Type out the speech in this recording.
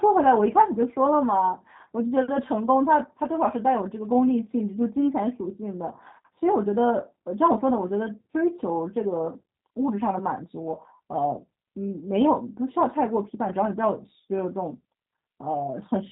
说回来，我一开始就说了嘛，我就觉得成功它它多少是带有这个功利性质，就金钱属性的。所以我觉得，呃，就像我说的，我觉得追求这个物质上的满足，呃，嗯，没有不需要太过批判，只要你不要就是这种，呃，很